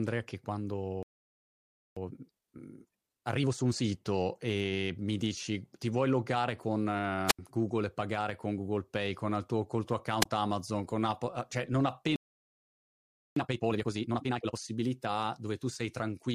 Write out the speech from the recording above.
Andrea che quando arrivo su un sito e mi dici ti vuoi loggare con uh, Google e pagare con Google Pay, con tuo, col tuo account Amazon, con Apple, eh, cioè non appena PayPal e via così, non appena hai quella possibilità dove tu sei tranquillo